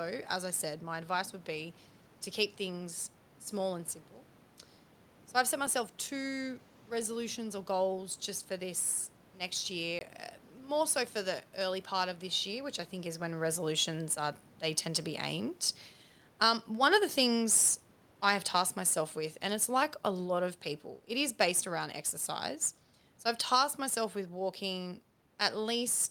though, as I said, my advice would be to keep things small and simple. So I've set myself two resolutions or goals just for this next year, uh, more so for the early part of this year, which I think is when resolutions are they tend to be aimed. Um, one of the things I have tasked myself with, and it's like a lot of people, it is based around exercise. So I've tasked myself with walking at least